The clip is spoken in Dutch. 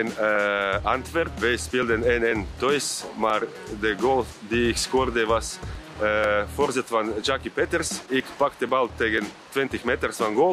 uh, eh, Antwerpen, wij speelden 1-1 thuis, maar de goal die ik scoorde was uh, voorzet van Jackie Peters. Ik pakte de bal tegen 20 meters van goal.